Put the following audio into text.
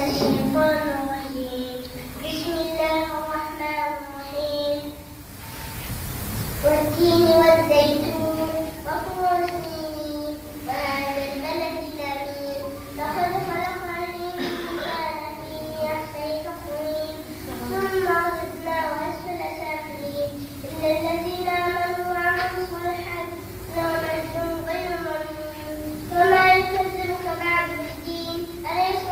الشيطان الرجيم والتين والزيتون